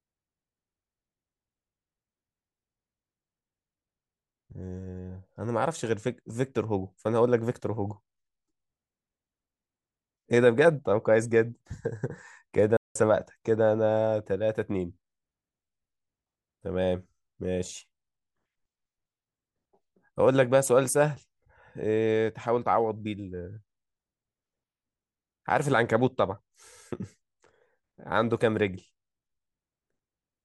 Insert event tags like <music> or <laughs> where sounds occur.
آه، انا ما اعرفش غير فيك... فيكتور هوجو فانا هقول لك فيكتور هوجو ايه ده بجد طب كويس جدا <laughs> كده سبقتك كده انا 3 2 تمام ماشي اقول لك بقى سؤال سهل إيه تحاول تعوض بيه ال- عارف العنكبوت طبعا <laughs> عنده كام رجل